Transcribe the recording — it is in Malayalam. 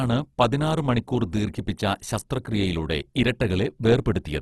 പതിനാറ് മണിക്കൂർ ദീർഘിപ്പിച്ച ശസ്ത്രക്രിയയിലൂടെ ഇരട്ടകളെ വേർപെടുത്തിയത്